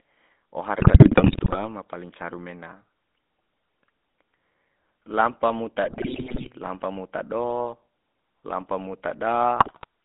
oha ra ndawi doum tua ma paling caru mena lampa mu ta di lampa mu ta do lampa mu ta da